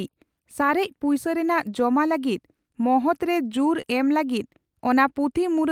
ᱥᱟᱨᱮᱡ ᱯᱩᱭᱥᱟᱹ ᱨᱮᱱᱟᱜ ᱡᱚᱢᱟ ᱞᱟᱹᱜᱤᱫ ᱢᱚᱦᱚᱛ ᱨᱮ ᱡᱩᱨ ᱮᱢ ᱞᱟᱹᱜᱤᱫ ᱚᱱᱟ ᱯᱩᱛᱷᱤᱢᱩᱨᱟᱹᱭ